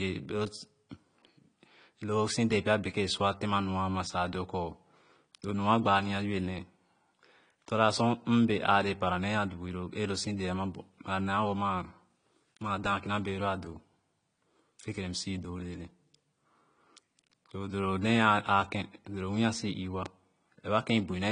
yere both loo su dēē pya beke ee sua thema nua ama sa a doo kor lo nu agbaa mua ama sa a doo kor lo mu agebaa na yebe nee tua tua sor m bee āā dēē ama a mya wo maa daah kèna bee loo a bui ee kɛrɛ m su bii leele so doo doo nee a aakem doo doo nwuni a sii wa ɛre ba kèn i bui